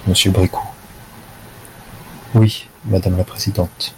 monsieur Bricout… Oui, madame la présidente.